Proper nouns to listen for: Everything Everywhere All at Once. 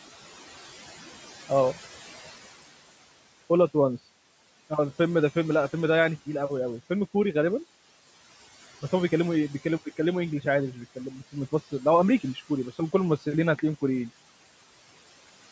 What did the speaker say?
اه all at once اه الفيلم ده فيلم لا الفيلم ده يعني تقيل قوي قوي فيلم كوري غالبا بس هم بيتكلموا ايه بيتكلموا بيتكلموا انجلش عادي مش بيتكلم بتس- متمثل لو امريكي مش كوري بس هم كل الممثلين هتلاقيهم كوريين